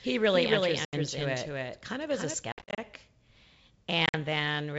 he really enters into it kind of as a skeptic, and then